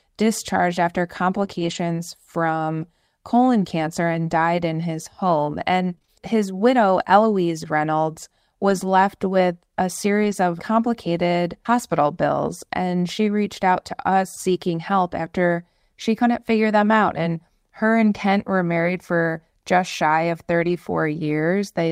discharged after complications from colon cancer and died in his home. And his widow, Eloise Reynolds, was left with a series of complicated hospital bills. And she reached out to us seeking help after she couldn't figure them out. And her and Kent were married for just shy of 34 years. They